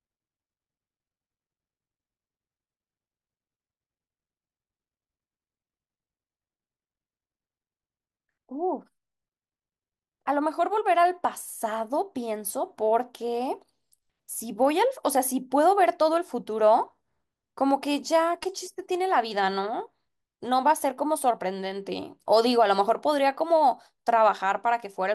Uf. A lo mejor volver al pasado, pienso, porque si voy al, o sea, si puedo ver todo el futuro. Como que ya, ¿qué chiste tiene la vida, no? No va a ser como sorprendente. O digo, a lo mejor podría como trabajar para que fuera